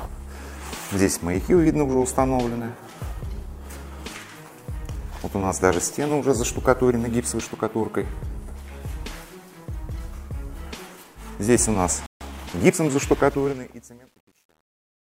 здесь маяки, видно, уже установлены. Вот у нас даже стены уже заштукатурены гипсовой штукатуркой. Здесь у нас гипсом заштукатуренный и цементно-песчаный